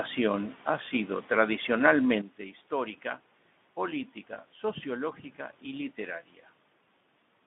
orientación ha sido tradicionalmente histórica, política, sociológica y literaria.